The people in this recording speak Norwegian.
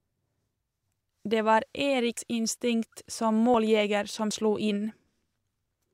- Det var Eriks instinkt som måljeger som slo inn.